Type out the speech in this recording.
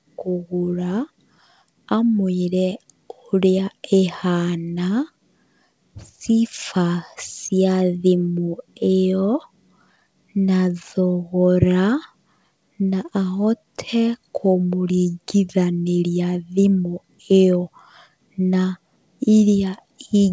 kũgũra. Amũĩre ũrĩa ĩhana, sifa cia thimũ ĩyo, na thogora, na ahote kũmũringithanĩria thimũ ĩyo na irĩa